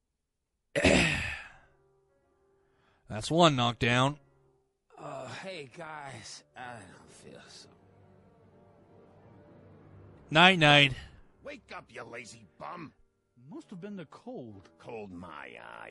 That's one knockdown. Uh, hey guys, I don't feel so. Night night. Wake up, you lazy bum. Must have been the cold. Cold my eye.